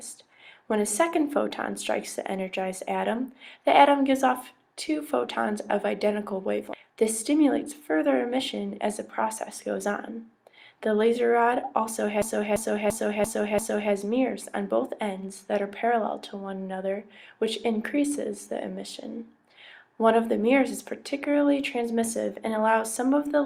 When a second photon strikes the energized atom, the atom gives off two photons of identical wavelength. This stimulates further emission as the process goes on. The laser rod also has mirrors on both ends that are parallel to one another, which increases the emission. One of the mirrors is particularly transmissive and allows some of the